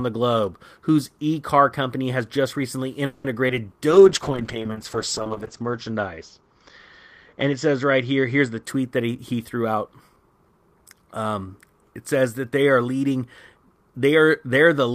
the globe whose e-car company has just recently integrated dogecoin payments for some of its merchandise and it says right here here's the tweet that he, he threw out um, it says that they are leading they are they're the